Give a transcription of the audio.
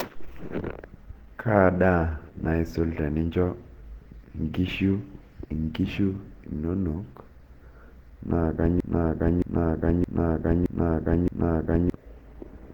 Kaa daa naisul tenincho nkishu inkishu inonok naa kanyioo